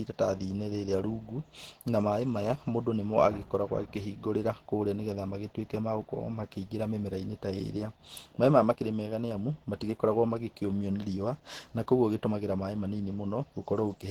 iratathi-inĩ rĩrĩa rungu. Na maĩ maya, nĩmo mũndũ agĩkoragwo akĩhingũrĩra kũrĩa nĩguo matuĩka ma gũkorwo makĩingĩra mĩmera-inĩ ta ĩrĩa. Maĩ maya makoragwo me mega nĩ amu matigĩkoragwo makĩũmio nĩ riũa, na koguo ũgĩtũmagĩra maĩ manini mũno gũkorwo ũkĩhe